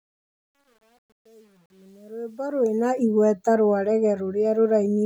ndĩrarĩrĩria ndibei dune. rwimbo rwĩna igweta rwa raggae rũrĩa rũrainiro